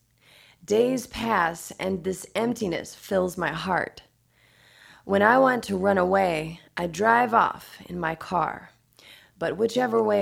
Days pass and this emptiness fills my heart. When I want to run away, I drive off in my car. But whichever way